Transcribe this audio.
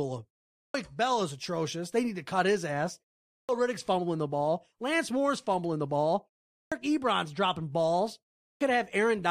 Abdullah. Joique Bell is atrocious. They need to cut his ass. Theo Riddick's fumbling the ball. Lance Moore's fumbling the ball. Eric Ebron's dropping balls. could have Aaron